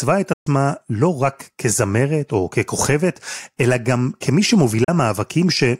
את עצמה לא רק כזמרת או ככוכבת, אלא גם כמי שמובילה מאבקים